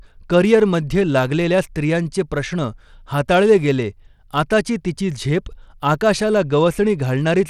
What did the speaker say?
करिअरमध्ये लागलेल्या स्त्रियांचे प्रश्न हाताळले गेले आताची तिची झेप आकाशाला गवसणि घालणारीच